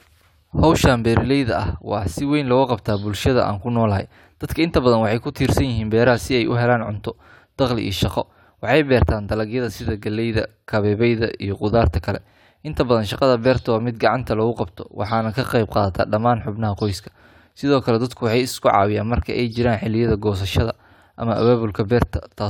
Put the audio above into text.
Hawshan beeraleyda ah waxaa si weyn looga qabtaa bulshada aan ku noolahay. Dadka inta badan waxay ku tiirsan yihiin beeraha si ay u helaan cunto, dakhli iyo shaqo. Waxay beertaan dalagyada sida galleyda, kabeebeyda, iyo khudaarta kale. Inta badan shaqada beerta waa mid gacanta lagu qabto, waxaana ka qeyb qaata dhammaan xubnaha qoyska. Sidoo kale, dadku waxay is caawiyaan marka ay jiraan xilliyada goosashada ama abaabulka beerta,